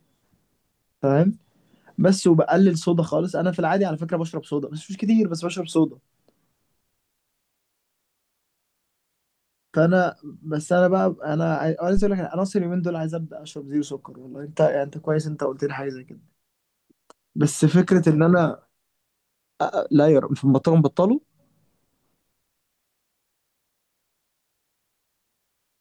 فاهم بس وبقلل صودا خالص انا في العادي على فكرة بشرب صودا بس مش كتير بس بشرب صودا فانا بس انا بقى انا عاي- أنا عايز اقول لك انا اصلا اليومين دول عايز ابدا اشرب زيرو سكر والله انت يعني انت كويس انت قلت لي حاجة زي كده بس فكرة ان انا أ- أ- لا يا رب في البطال بطلوا